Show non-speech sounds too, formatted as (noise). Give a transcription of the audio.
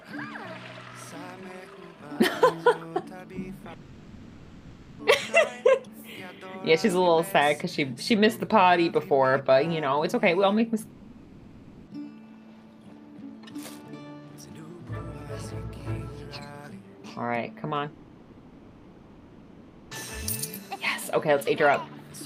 (laughs) she's a little sad because she she missed the party before, but you know it's okay. We all make All right, come on, Yes. Okay, let's age her up.